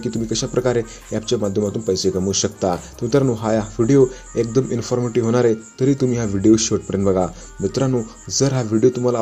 की तुम्ही कशाप्रकारे ॲपच्या माध्यमातून पैसे कमवू शकता तर मित्रांनो हा व्हिडिओ एकदम इन्फॉर्मेटिव्ह होणार आहे तरी तुम्ही हा व्हिडिओ शॉर्टपर्यंत बघा मित्रांनो जर हा व्हिडिओ तुम्हाला